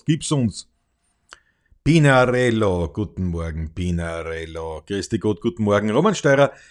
gib's uns. Pinarello, guten Morgen, Pinarello. Grüß dich Gott, guten Morgen. Roman Steurer,